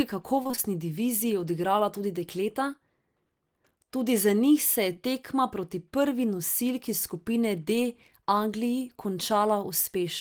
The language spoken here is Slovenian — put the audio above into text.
kakovostni diviziji odigrala tudi dekleta, tudi za njih se je tekma proti prvi nosilki skupine D Angliji končala uspešno.